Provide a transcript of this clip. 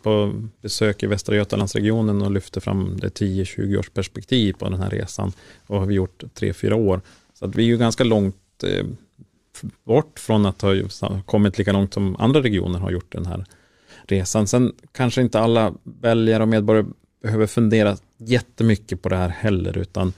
på besök i Västra Götalandsregionen och lyfte fram det 10-20 års perspektiv på den här resan och har vi gjort 3-4 år. Så att vi är ju ganska långt eh, bort från att ha kommit lika långt som andra regioner har gjort den här resan. Sen kanske inte alla väljare och medborgare behöver fundera jättemycket på det här heller, utan